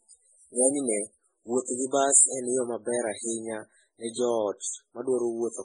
Ng'enyne, wuotho gi bas en yo maber ahinya ne joot madwaro wuotho